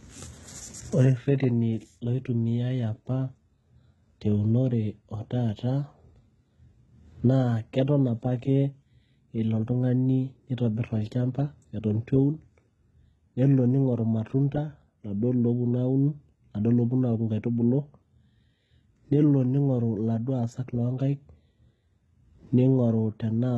ore irreteni loitumiay apa teunore otaata naa keton apake elo oltung'ani nitobirr olchamba eton etu eun nelo ning'oru imatunda laduo looponu aun laduo looponu aaku inkaitubulu nelo ning'oru iladuo aasak loonkaik, ning'oru tenaa